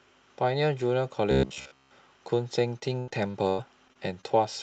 Pioneer Junior College Koon Seng Ting Temple and Tuas